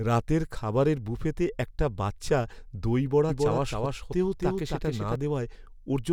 রাতের খাবারের বুফেতে একটা বাচ্চা দই বড়া চাওয়া সত্ত্বেও তাকে সেটা না দেওয়ায় ওর